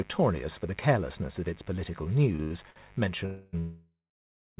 notorious for the carelessness of its political news, mentioned